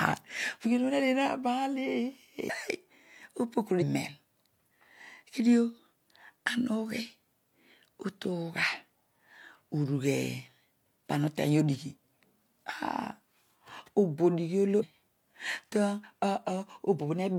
baal pologhearos na leer wabaen opo okorad bedio ana leghi leting obo dishii olo tesiothe anog oblo we